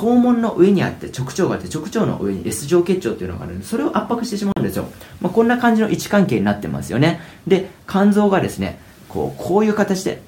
肛門の上にあって直腸があって直腸の上に S 状結腸というのがあるんでそれを圧迫してしまうんですよ、まあ、こんな感じの位置関係になってますよねで肝臓がですねこうこういう形で